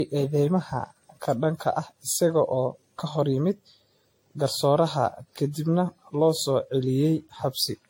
eedeymaha ka dhanka ah isaga oo ka hor yimid garsooraha kadibna loo soo celiyay xabsi.